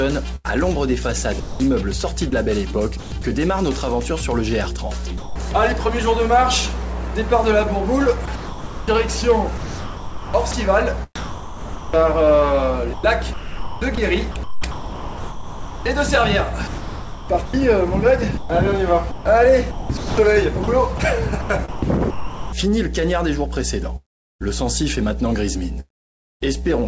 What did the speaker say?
jeune, à l'ombre des façades d'immeubles sortis de la belle époque, que démarre notre aventure sur le GR30. Allez, premier jour de marche, départ de la Bourboule, direction Orcival, par euh, les lacs de Guéry et de Servières. C'est parti, euh, mon Greg Allez, on y va. Allez, sous le soleil, au boulot Fini le cagnard des jours précédents. Le sensif est maintenant grise mine. Espérons